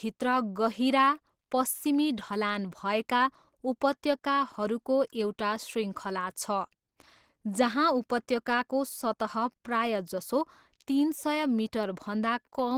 गहिरा पश्चिमी ढलान भएका उपत्यकाहरूको एउटा श्रृङ्खला छ जहाँ उपत्यकाको सतह प्रायजसो तिन सय मिटरभन्दा कम